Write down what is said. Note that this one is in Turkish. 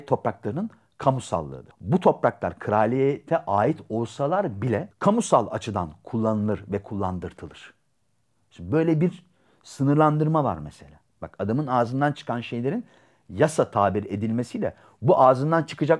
topraklarının kamusallığıdır. Bu topraklar kraliyete ait olsalar bile kamusal açıdan kullanılır ve kullandırtılır. Şimdi böyle bir sınırlandırma var mesela. Bak adamın ağzından çıkan şeylerin yasa tabir edilmesiyle bu ağzından çıkacak